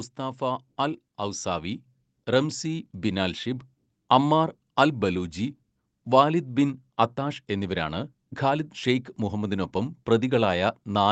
ഉസ്താഫ al Hawsawi, Ramzi Binalshibh, Ammar al Baluchi, Walid bin Attash എന്നിവരാണ് ഖാലിദ് ഷെയ്ഖ് മുഹമ്മദിനൊപ്പം പ്രതികളായ